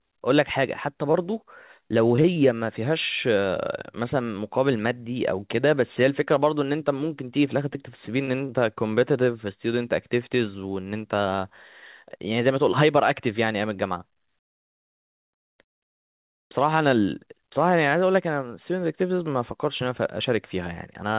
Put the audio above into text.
اقول لك حاجه حتى برضه لو هي ما فيهاش آه، مثلا مقابل مادي او كده بس هي الفكره برضه ان انت ممكن تيجي في الاخر تكتب في السي في ان انت كومبيتيتيف في ستودنت اكتيفيتيز وان انت يعني زي ما تقول هايبر اكتيف يعني ايام الجامعه بصراحة أنا ال... بصراحة يعني عايز أقول لك أنا student activities ما فكرش إن أنا ف- أشارك فيها يعني